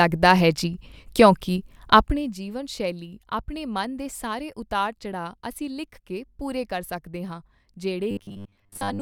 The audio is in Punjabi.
ਲੱਗਦਾ ਹੈ ਜੀ ਕਿਉਂਕਿ ਆਪਣੇ ਜੀਵਨ ਸ਼ੈਲੀ ਆਪਣੇ ਮਨ ਦੇ ਸਾਰੇ ਉਤਾਰ ਚੜ੍ਹਾਅ ਅਸੀਂ ਲਿਖ ਕੇ ਪੂਰੇ ਕਰ ਸਕਦੇ ਹਾਂ ਜਿਹੜੇ ਕੀ ਸਾਨੂੰ